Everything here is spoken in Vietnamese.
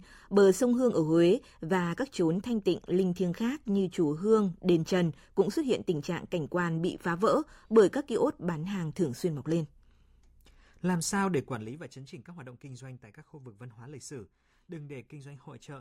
bờ sông Hương ở Huế và các chốn thanh tịnh linh thiêng khác như Chùa Hương, đền Trần cũng xuất hiện tình trạng cảnh quan bị phá vỡ bởi các kiosk bán hàng thường xuyên mọc lên. Làm sao để quản lý và chấn chỉnh các hoạt động kinh doanh tại các khu vực văn hóa lịch sử, đừng để kinh doanh hội trợ